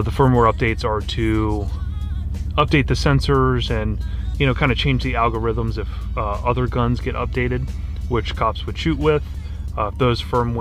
the firmware updates are to update the sensors and you know, kind of change the algorithms if uh, other guns get updated, which cops would shoot with. Uh, if those firmware,